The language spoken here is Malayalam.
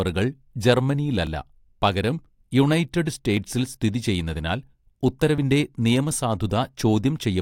സെർവറുകൾ ജർമ്മനിയിലല്ല, പകരം യുണൈറ്റഡ് സ്റ്റേറ്റ്സിൽ സ്ഥിതി ചെയ്യുന്നതിനാൽ, ഉത്തരവിന്റെ നിയമസാധുത ചോദ്യം